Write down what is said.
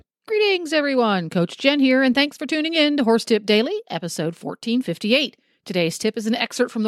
Greetings, everyone. Coach Jen here, and thanks for tuning in to Horse Tip Daily, episode 1458. Today's tip is an excerpt from the